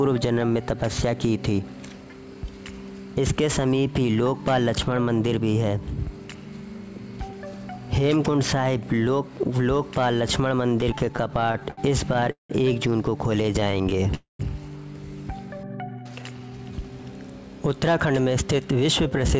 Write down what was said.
पूर्व जन्म में तपस्या की थी इसके समीप ही लोकपाल लक्ष्मण मंदिर भी है हेमकुंड साहिब लोक लोकपाल लक्ष्मण मंदिर के कपाट इस बार एक जून को खोले जाएंगे उत्तराखंड में स्थित विश्व प्रसिद्ध